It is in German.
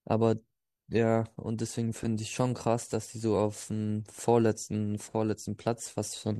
Aber ja, und deswegen finde ich schon krass, dass die so auf dem vorletzten, vorletzten Platz fast schon